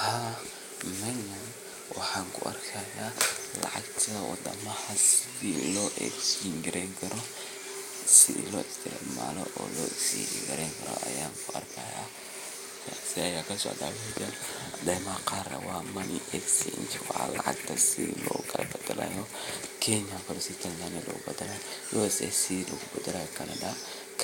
Haa meejan waxan kuarkayaa lacagtaa wadamaha sithi lo exchange gareynikaro, sithi lo istacmalo o lo exchange gareynikaro an kuarkaya aya kuarkayaa cadema qar ne wa money exchange wa lacagta si lokala badalayo Kenya si gar ah ba lobadali, USA ne sithi logubaladalo,